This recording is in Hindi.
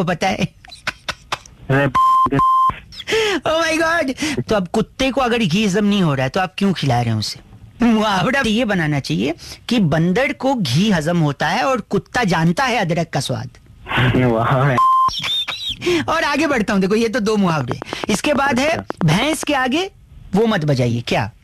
पता है ओ माय गॉड तो अब कुत्ते को अगर घी हजम नहीं हो रहा है तो आप क्यों खिला रहे हैं उसे मुहावरा ये बनाना चाहिए कि बंदर को घी हजम होता है और कुत्ता जानता है अदरक का स्वाद और आगे बढ़ता हूँ देखो ये तो दो मुहावरे इसके बाद है अच्छा। भैंस के आगे वो मत बजाइए क्या